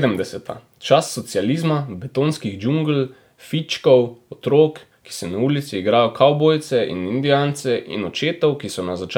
sedemdeseta, čas socializma, betonskih džungl, fičkov, otrok, ki se na ulici igrajo kavbojce in indijance, in očetov, ki so na